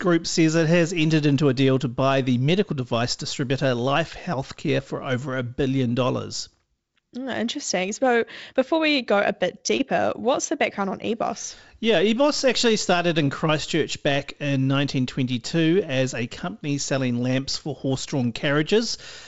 Group says it has entered into a deal to buy the medical device distributor Life Healthcare for over a billion dollars. Hmm, interesting. So, before we go a bit deeper, what's the background on EBOS? Yeah, EBOS actually started in Christchurch back in 1922 as a company selling lamps for horse drawn carriages.